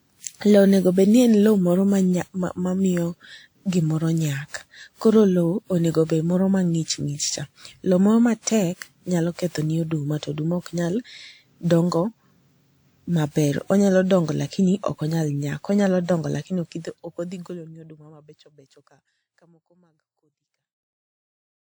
lowo onego bed ni en lowo moro ma mamiyo gimoro nyaka koro lowo onego bed moro ma ng'ich ng'ich cha lowo moro matek nya ketho ni oduma oduma ok nyal dongo maber onyalo dongo lakini ok onyal nyak onyalo dongo to lakini ok odhi golo ni oduma moro mabechobecho ka moko mag kodhi ka.